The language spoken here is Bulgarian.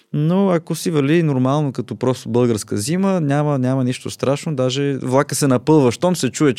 Но ако си вали нормално, като просто българска зима, няма, няма нищо страшно. Даже влака се напълва, щом се чуе, че